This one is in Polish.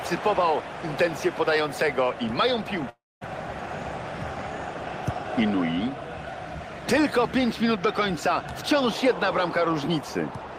antycypował intencje podającego i mają piłkę. Inui. Tylko 5 minut do końca. Wciąż jedna bramka różnicy.